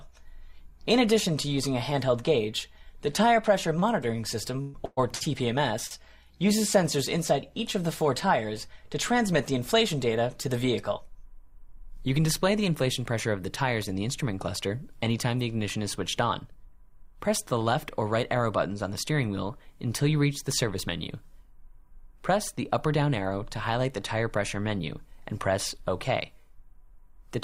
In addition to using a handheld gauge, the Tire Pressure Monitoring System, or TPMS, uses sensors inside each of the four tires to transmit the inflation data to the vehicle. You can display the inflation pressure of the tires in the instrument cluster anytime the ignition is switched on. Press the left or right arrow buttons on the steering wheel until you reach the service menu. Press the up or down arrow to highlight the tire pressure menu and press OK. The